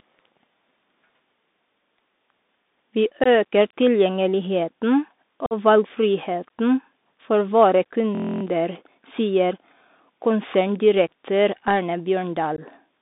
- Vi øker tilgjengeligheten og valgfriheten for våre kunder, sier konserndirektør Arne Bjørndahl.